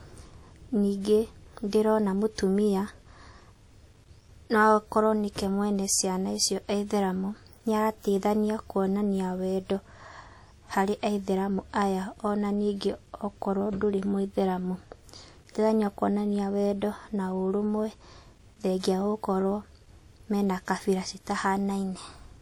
Ningĩ nĩndirona mũtumia, no akorwo nĩke mwene ciana icio e Ithĩramu. Nĩarateithania kuonania wendo harĩ Aithĩramu aya ona ningĩ okorwo ndũrĩ Mũithĩramu. Guteithania kuonania wendo na ũrũmwe thengia wa gũkorwo mena kabira citahanaine.